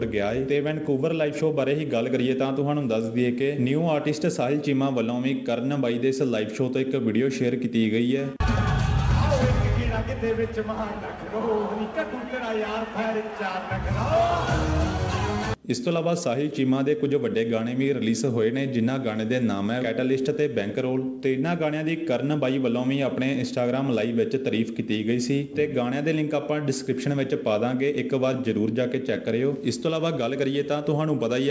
ਗਿਆ ਹੈ ਤੇ ਵੈਨਕੂਵਰ ਲਾਈਵ ਸ਼ੋਅ ਬਾਰੇ ਹੀ ਗੱਲ ਕਰੀਏ ਤਾਂ ਤੁਹਾਨੂੰ ਦੱਸ ਦਈਏ ਕਿ ਨਿਊ ਆਰਟਿਸਟ ਸਾਹਿਲ ਚੀਮਾ ਵੱਲੋਂ ਵੀ ਕਰਨ ਬਾਈ ਦੇ ਇਸ ਲਾਈਵ ਸ਼ੋਅ ਤੋਂ ਇੱਕ ਵੀਡੀਓ ਸ਼ੇਅਰ ਕੀਤੀ ਗਈ ਹੈ ਕਿਤੇ ਵਿੱਚ ਮਹਾਨ ਨਖਰੋ ਨਹੀਂ ਕੱਟੂ ਤੇਰਾ ਯਾਰ ਫੈਰ ਚਾਰ ਨਖਰੋ ਇਸ ਤੋਂ ਇਲਾਵਾ ਸਾਹਿਲ ਚੀਮਾ ਦੇ ਕੁਝ ਵੱਡੇ ਗਾਣੇ ਵੀ ਰਿਲੀਜ਼ ਹੋਏ ਨੇ ਜਿਨ੍ਹਾਂ ਗਾਣੇ ਦੇ ਨਾਮ ਹੈ ਕੈਟਲਿਸਟ ਤੇ ਬੈਂਕਰੋਲ ਤੇ ਇਹਨਾਂ ਗਾਣਿਆਂ ਦੀ ਕਰਨ ਬਾਈ ਵੱਲੋਂ ਵੀ ਆਪਣੇ ਇੰਸਟਾਗ੍ਰam ਲਾਈਵ ਵਿੱਚ ਤਾਰੀਫ ਕੀਤੀ ਗਈ ਸੀ ਤੇ ਗਾਣਿਆਂ ਦੇ ਲਿੰਕ ਆਪਾਂ ਡਿਸਕ੍ਰਿਪਸ਼ਨ ਵਿੱਚ ਪਾ ਦਾਂਗੇ ਇੱਕ ਵਾਰ ਜ਼ਰੂਰ ਜਾ ਕੇ ਚੈੱਕ ਕਰਿਓ ਇਸ ਤੋਂ ਇਲਾਵਾ ਗੱਲ ਕਰੀਏ ਤਾਂ ਤੁਹਾਨੂੰ ਪਤਾ ਹੀ